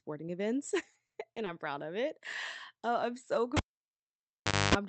sporting events. and I'm proud of it. Uh, I'm so I'm